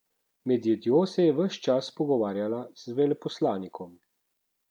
Med jedjo se je ves čas pogovarjala z veleposlanikom.